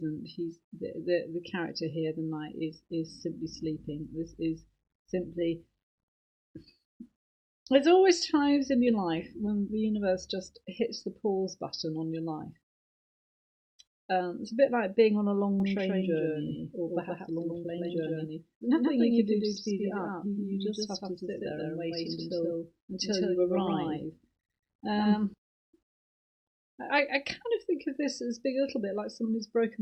isn't. He's the, the, the character here, the knight, is is simply sleeping. This is simply there's always times in your life when the universe just hits the pause button on your life. Um, it's a bit like being on a long train journey or perhaps a long plane journey. There's nothing you can do to speed it up. You, you just have to sit there and wait until until you arrive. Um, I, I kind of think of this as being a little bit like someone who's broken